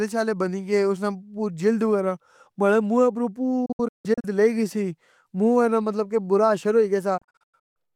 شالے بنی گئے، اسنا جلد وغیرہ، ماڑے پورے منہ اپر پووری جلد رہئی گئی سی، منہ نا مطلب کے برا حشر ہوئی گیا سا۔